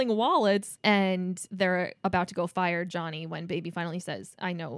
wallets. And they're about to go fire Johnny when Baby finally says, I know